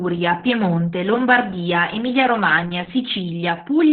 Liguria, Piemonte, Lombardia, Emilia-Romagna, Sicilia, Puglia